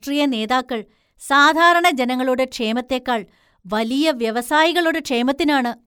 നേതാക്കള്‍ സാധാരണ ജനങ്ങളുടെ ക്ഷേമത്തേക്കാള്‍ വലിയ വ്യവസായികളുടെ ക്ഷേമത്തിനാണ്